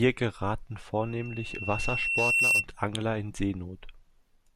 geraten vornehmlich Wassersportler und Angler in Seenot.